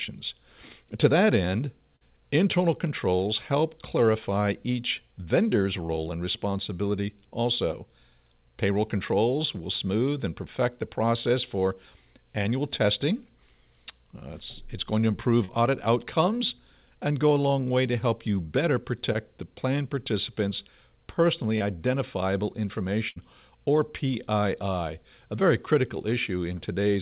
To that end, internal controls help clarify each vendor's role and responsibility also. Payroll controls will smooth and perfect the process for annual testing. Uh, it's, it's going to improve audit outcomes and go a long way to help you better protect the plan participants' personally identifiable information, or PII, a very critical issue in today's